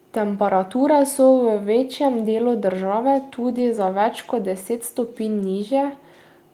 Temperature so v večjem delu države tudi za več kot deset stopinj nižje,